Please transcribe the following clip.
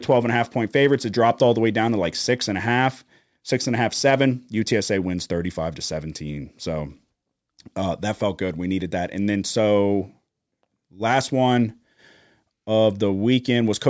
12 and a half point favorites. It dropped all the way down to like six and a half, six and a half, seven. UTSA wins 35 to 17. So uh, that felt good. We needed that. And then so last one of the weekend was